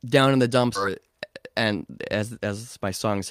down in the dumps more and as as my songs